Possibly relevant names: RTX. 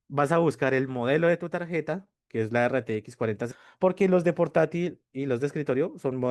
Vas a buscar el modelo de tu tarjeta, que es la RTX Porque los de portátil y los de escritorio son